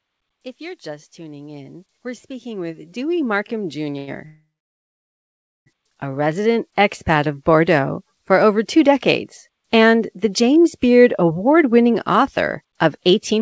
If you're just tuning in, we're speaking with Dewey Markham Jr., a resident expat of Bordeaux for over two decades, and the James Beard award winning author of